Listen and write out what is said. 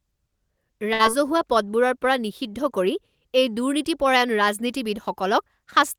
ৰাজহুৱা পদবোৰৰ পৰা নিষিদ্ধ কৰি এই দুৰ্নীতিপৰায়ণ ৰাজনীতিবিদসকলক শাস্তি